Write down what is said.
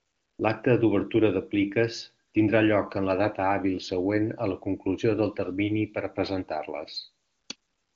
L'acte d'obertura de pliques tindrà lloc en la data hàbil següent a la conclusió del termini per a presentar-les.